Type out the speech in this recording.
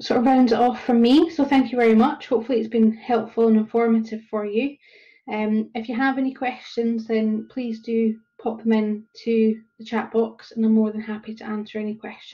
sort of rounds it off from me. So thank you very much. Hopefully, it's been helpful and informative for you. Um, if you have any questions, then please do pop them in to the chat box and I'm more than happy to answer any questions.